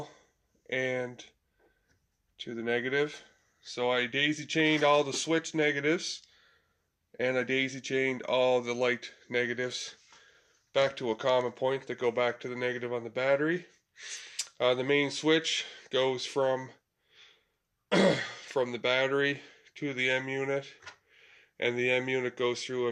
and to the negative. So I daisy chained all the switch negatives and I daisy chained all the light negatives back to a common point that go back to the negative on the battery. Uh, the main switch goes from from the battery to the M unit, and the M unit goes through a